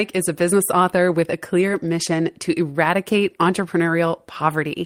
Mike is a business author with a clear mission to eradicate entrepreneurial poverty.